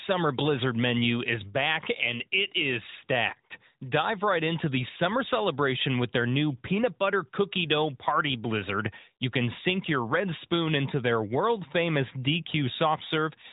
summer blizzard menu is back and it is stacked. Dive right into the summer celebration with their new peanut butter cookie dough party blizzard. You can sink your red spoon into their world famous DQ soft serve